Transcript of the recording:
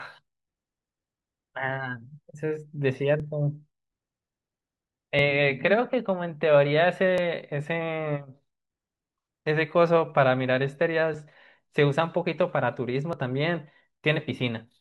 nada, eso es desierto. Eh, creo que como en teoría ese, ese Ese coso para mirar estrellas se usa un poquito para turismo también. Tiene piscina.